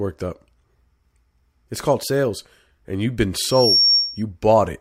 worked up it's called sales and you've been sold you bought it